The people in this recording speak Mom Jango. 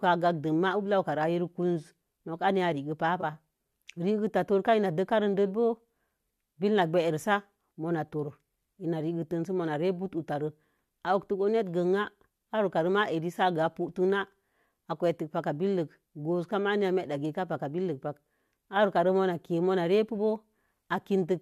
a gak dənma. Wulla kuka re a gabə kusə. Nok ana'a arege pa. Regetə. Tor ka ina tokaro bo̱o̱- bill na gerisa ma tor, ina'a regəte sé ma re bo'utere. A o'utok o̱o̱ net genya'a. Are huka re ma, a se ma agi putuk na'a. A kwate paka billək. gowuka na ma medə geka oaka bill ka pak, a wugaren ma ke mare pubo̱o̱ akin